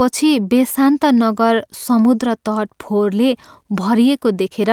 बेसान्त नगर समुद्र तट फोहोरले भरिएको देखेर